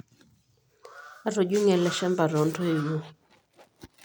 Atujung'o ele shamba toontoiwuo.